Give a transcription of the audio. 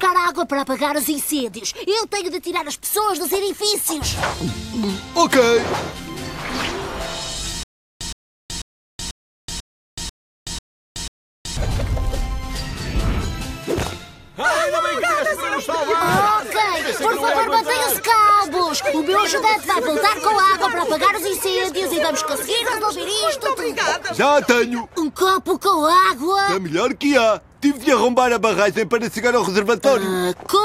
água para apagar os incêndios. Eu tenho de tirar as pessoas dos edifícios. Ok. Ai, não me queres para nos salvar! Por favor, mantenha-se cabos. O meu ajudante vai voltar com água para apagar os incêndios e vamos conseguir resolver isto. obrigada. Já tenho. Um copo com água. É melhor que há. Tive de arrombar a barragem para chegar ao reservatório. Ah,